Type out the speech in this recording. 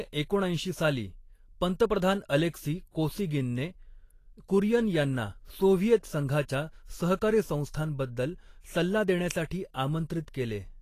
एकोणऐंशी साली, पंतप्रधान अलेक्सी कोसिगिनने कुरियन यांना सोव्हिएत संघाच्या सहकारी संस्थांबद्दल सल्ला देण्यासाठी आमंत्रित केले.